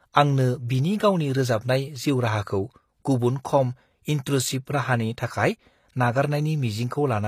आंनो बिनि गावनि रोजाबनाय जिउ-राहाखौ गुबुन खम इनट्रुसिभ राहानि थाखाय नागारनायनि मिजिंखौ